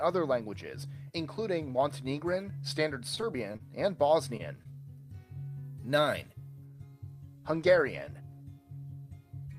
other languages, including Montenegrin, Standard Serbian, and Bosnian. 9. Hungarian.